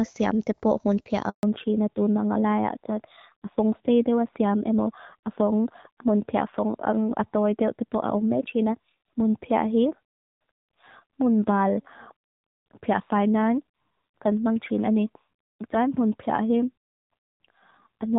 siam tepo mun pia aung trina tu na nga laya atat. A fong sey dewa siam emo, a fong mun pia fong ang atoy dewa tepo aung me trina. Mun pia him mun bal. Pia fainan kan mang trina ni. Dan mun pia him a